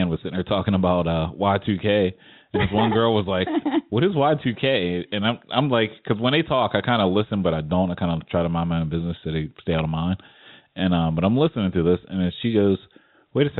was sitting there talking about uh, Y2K, and this one girl was like, "What is Y2K?" And I'm I'm like, because when they talk, I kind of listen, but I don't. I kind of try to mind my own business so they stay out of mine. And um, but I'm listening to this, and then she goes, "Wait a